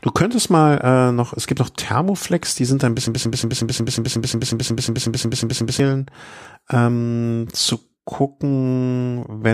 Du könntest mal äh, noch, es gibt noch Thermoflex, die sind ein bisschen empfehlen, ähm, zu gucken, wenn